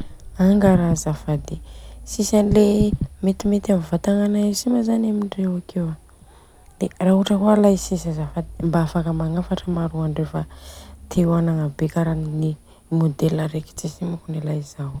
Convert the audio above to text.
Anga ara azafady, tsisy metimety amin'ny vatagna anay si ma zany amindreo akeo an. de fa ohatra kôa alay tsisy azafady de mba mahafaka magnafatra ma alay andreo fa te ho anagna be karany mode reka ti si moko alay Zao.